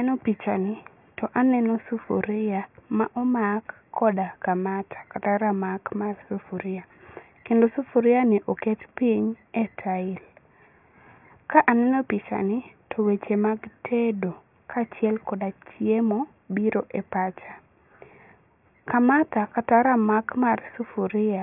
pichani to aneno sufuria ma omak koda kamata kata ramak mar sufuria. Kendo sufuriani oket piny e tile. Ka aneno pichani to weche mag tedo kaachiel koda chiemo biro e pacha. Kamata kata ramak mar sufuria